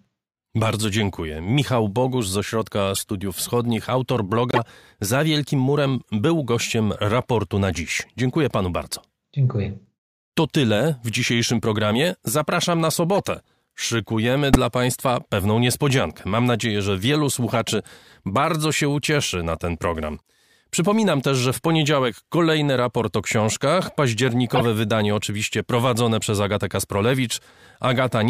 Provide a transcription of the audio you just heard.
Bardzo dziękuję. Michał Bogusz z Ośrodka Studiów Wschodnich, autor bloga Za Wielkim Murem, był gościem raportu na dziś. Dziękuję panu bardzo. Dziękuję. To tyle w dzisiejszym programie. Zapraszam na sobotę. Szykujemy dla Państwa pewną niespodziankę. Mam nadzieję, że wielu słuchaczy bardzo się ucieszy na ten program. Przypominam też, że w poniedziałek kolejny raport o książkach, październikowe wydanie oczywiście prowadzone przez Agatę Kasprolewicz. Agata